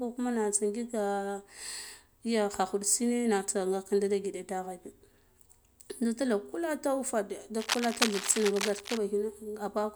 ko kume na tsa ngiga ya kha kuɗ tsine natsa nga ka da giɗa daghan biya da tilata kulata wufeɗe da kukta dliib tsin wale get koɓono ah